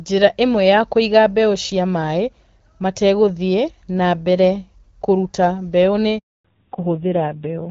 Njĩra ĩmwe ya kũiga mbeũ cia maĩ mategũthiĩ na mbere kũruta mbeũ nĩ kũhũthĩra mbeũ.